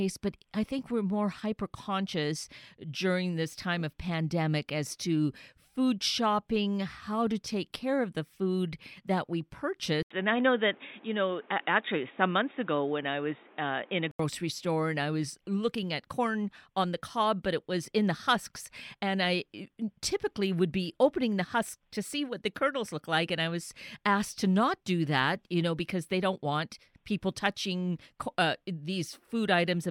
case, but I think we're more hyper conscious during this time of pandemic as to food shopping, how to take care of the food that we purchase. And I know that, you know, actually, some months ago when I was uh, in a grocery store and I was looking at corn on the cob, but it was in the husks. And I uh, typically would be opening the husk to see what the kernels look like. And I was asked to not do that, you know, because they don't want people touching uh, these food items